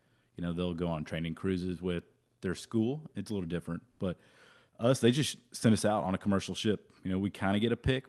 You know, they'll go on training cruises with their school. It's a little different, but us, they just send us out on a commercial ship. You know, we kind of get a pick.